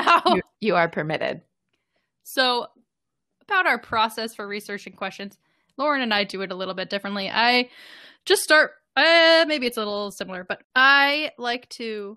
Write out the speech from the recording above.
now? you, you are permitted. So, about our process for researching questions. Lauren and I do it a little bit differently. I just start, uh, maybe it's a little similar, but I like to